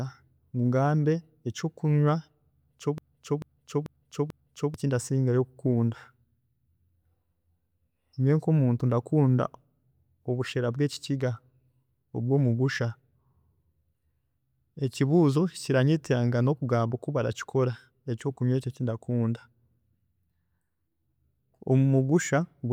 ngu ngambe ekyokunywa eki ndasingayo kukunda, nyowe nkomuntu ndakunda obushere bwekikiga obwomugusha, ekibuuzo kiranyetenga nokugamba oku barakikora ekyokunywa eki ekindakunda, omugusha